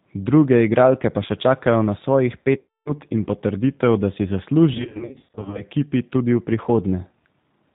Druge igralke pa še čakajo na svojih pet minut in potrditev, da si zaslužijo mesto v ekipi tudi v prihodnje.